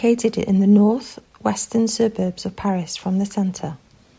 located in the north-western suburbs of Paris from the center.